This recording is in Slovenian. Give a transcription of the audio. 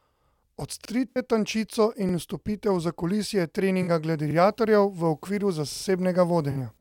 Odstrite tančico in vstopite v zakulisje treninga gladiatorjev v okviru zasebnega vodenja.